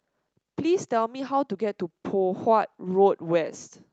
please tell me how to get to Poh Huat Road West